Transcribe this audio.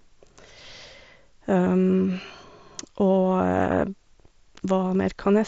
Og hva mer kan jeg